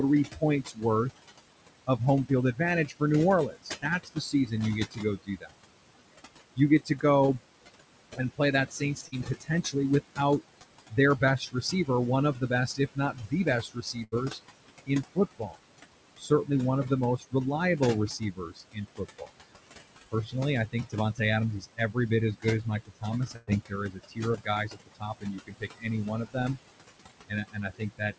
three points worth of home field advantage for New Orleans. That's the season you get to go do that. You get to go and play that Saints team potentially without their best receiver, one of the best, if not the best receivers in football. Certainly one of the most reliable receivers in football. Personally, I think Davante Adams is every bit as good as Michael Thomas. I think there is a tier of guys at the top, and you can pick any one of them. And, and I think that